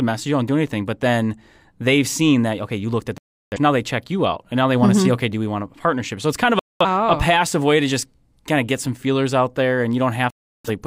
a message, you don't do anything, but then they've seen that okay you looked at now they check you out and now they want to mm-hmm. see okay do we want a partnership so it's kind of oh. a passive way to just kind of get some feelers out there and you don't have put